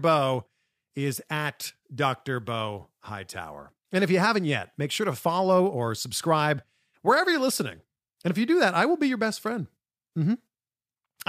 Bo, is at Dr. Bo Hightower. And if you haven't yet, make sure to follow or subscribe wherever you're listening. And if you do that, I will be your best friend. Mm-hmm.